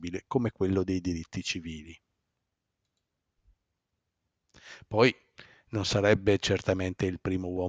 come quello dei diritti civili. Poi non sarebbe certamente il primo uomo